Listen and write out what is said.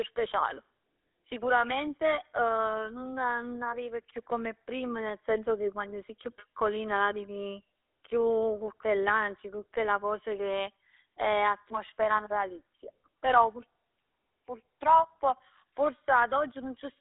speciali. Sicuramente nun 'a vivo chiù come a primm. Nel senso che quann si chiù piccolin 'a vivi chiù cu chell ansia, cu chella cos che è atmosfera natalizia. Però purtroppo forse ad oggi nun c'sta